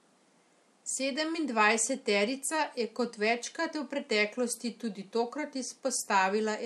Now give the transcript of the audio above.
Sedemindvajseterica je kot večkrat v preteklosti tudi tokrat izpostavila